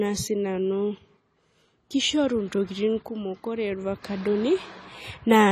naa sinanu kishoru intokiting kumok ore irvakadoni naa